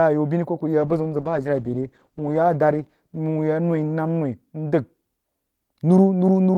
yuh dari wuh yah nui nnam noi ndəg lum, luru luru,